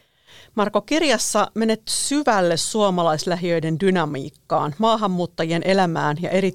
Marko, kirjassa menet syvälle suomalaislähiöiden dynamiikkaan, maahanmuuttajien elämään ja